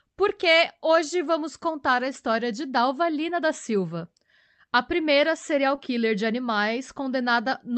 Porque hoje vamos contar a história de Dalvalina da Silva, a primeira serial killer de animais condenada no